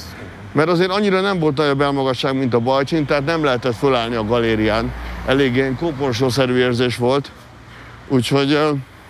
Mert azért annyira nem volt nagy a belmagasság, mint a Bajcsin, tehát nem lehetett fölállni a galérián. Elég ilyen koporsószerű érzés volt. Úgyhogy